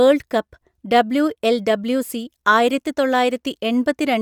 world cup (WLWC) ആയിരത്തിതൊള്ളായിരത്തിഎണ്‍പത്തിരണ്ടിലാണ്